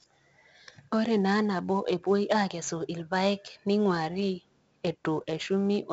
Ore naa nabo ewoi akesu ilpaek neing'uari eitu eshumi